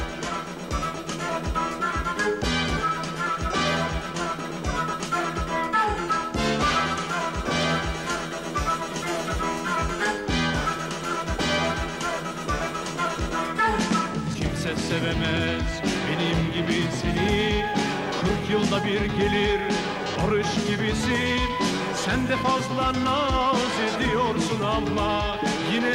sevemez benim gibi seni Kırk yılda bir gelir barış gibisin Sen de fazla naz ediyorsun ama Yine